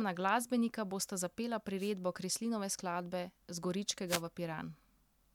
glasbenika bosta zapela priredbo Kreslinove skladbe Z Goričkega v Piran.